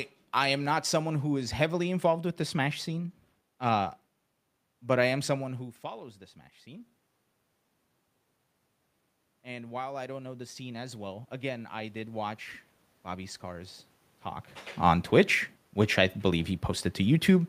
I am not someone who is heavily involved with the Smash scene, uh, but I am someone who follows the Smash scene. And while I don't know the scene as well, again, I did watch Bobby Scar's talk on Twitch, which I believe he posted to YouTube.